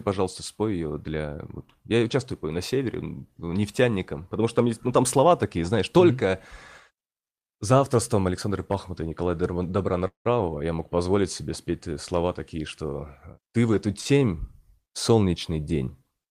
пожалуйста, спой ее для... Вот, я ее часто пою на севере, нефтянником, потому что там есть, ну там слова такие, знаешь, только... За авторством Александра Пахмута и Николая Добронравова я мог позволить себе спеть э, слова такие, что «Ты в эту тень солнечный день,